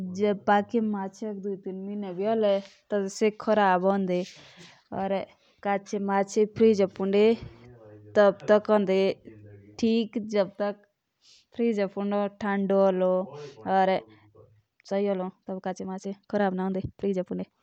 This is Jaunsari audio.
फ़िरोज़ ठंडा होन।